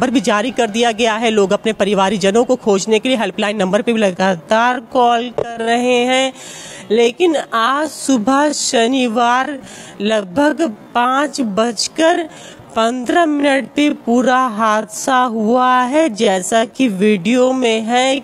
भी जारी कर दिया गया है लोग अपने परिवारिक जनों को खोजने के लिए हेल्पलाइन नंबर पर भी लगातार कॉल कर रहे हैं लेकिन आज सुबह शनिवार लगभग पाँच बजकर पंद्रह मिनट पर पूरा हादसा हुआ है जैसा कि वीडियो में है